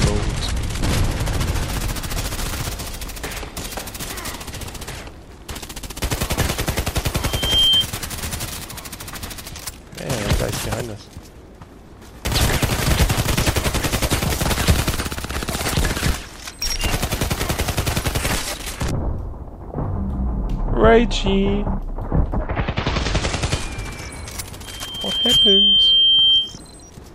mode. Raichi! What happened?